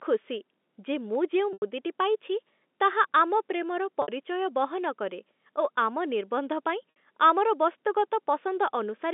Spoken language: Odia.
ଖୁସି ଯେ ମୁଁ ଯେଉଁ ମୁଦିଟି ପାଇଛି ତାହା ଆମ ପ୍ରେମର ପରିଚୟ ବହନ କରେ ଓ ଆମ ନିର୍ବନ୍ଧ ପାଇଁ ଆମର ବସ୍ତୁଗତ ପସନ୍ଦ ଅନୁସାରେ